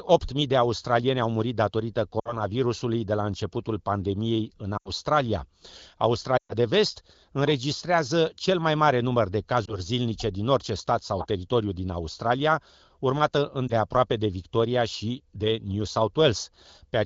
8.000 de australieni au murit datorită coronavirusului de la începutul pandemiei în Australia. Australia de vest înregistrează cel mai mare număr de cazuri zilnice din orice stat sau teritoriu din Australia, urmată îndeaproape de Victoria și de New South Wales. Pe